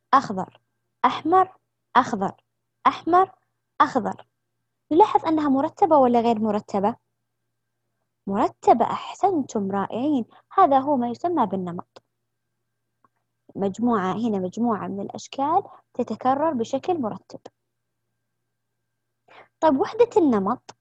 أخضر أحمر أخضر أحمر أخضر نلاحظ أنها مرتبة ولا غير مرتبة؟ مرتبة أحسنتم رائعين هذا هو ما يسمى بالنمط مجموعة هنا مجموعة من الأشكال تتكرر بشكل مرتب طيب وحدة النمط